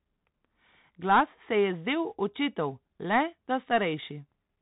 Glas se je zdel očetov, le da starejši.